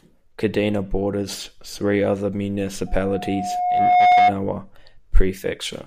Kadena borders three other municipalities in Okinawa Prefecture.